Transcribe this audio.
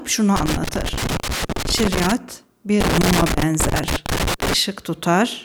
şunu anlatır. Şeriat bir muma benzer, ışık tutar,